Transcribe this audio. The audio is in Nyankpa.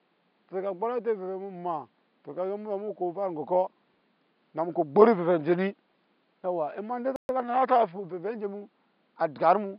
sa ka gbot antai ave-ve mu maa to ka gan emuna emu woo ko ofat